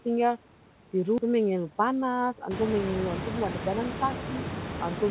tinggal dirumahe antua mengelu panas, antua mengeluh antua pung badang badang saki, antua